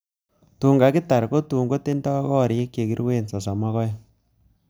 Tun kakitar, kotun kotindoi gorik che kiruen sosom ak o'eng.